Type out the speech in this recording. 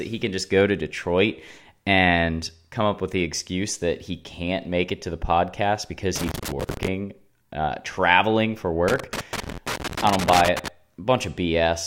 that he can just go to Detroit and come up with the excuse that he can't make it to the podcast because he's working, uh, traveling for work. I don't buy it. A bunch of BS.